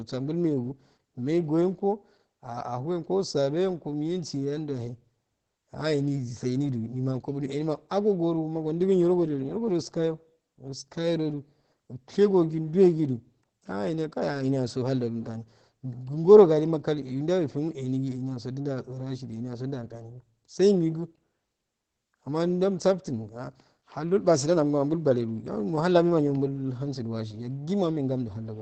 dodu megiyo fogu ahuwe go fogu sabenenkum nyangi nyinde aha eniso eni saidu emankudu enima agogom mondugo niro godoli niro nirol skayo niro iskayodo ishegodu nduwdu ah ehiyaso skari eniyaso dan gano sayi nido amma ndakssaftun ah halaguma milhangu washi gagoma amehay ngamddu haloguudo